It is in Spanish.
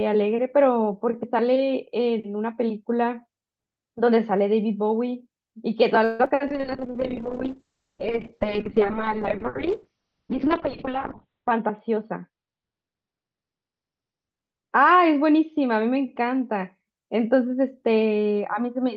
alegre, pero porque sale en una película donde sale David Bowie y que todas las canciones las hace David Bowie, este, que se llama Library, y es una película fantasiosa. Ah, es buenísima, a mí me encanta. Entonces, este, a mí se me